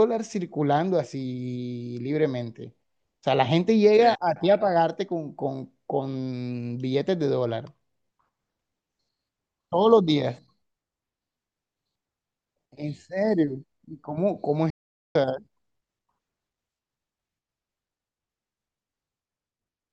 dólar circulando así libremente. O sea, la gente llega Sí. a ti a pagarte con, con, con billetes de dólar todos los días. ¿En serio? ¿Y cómo, cómo es sea,